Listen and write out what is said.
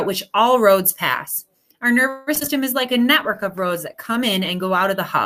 which all roads pass. Our nervous system is like a network of roads that come in and go out of the hub.